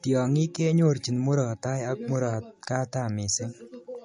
Tiongik kenyorchin murot tai aka murot katam missing